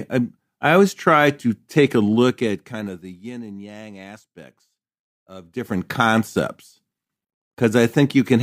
I, I always try to take a look at kind of the yin and yang aspects of different concepts because I think you can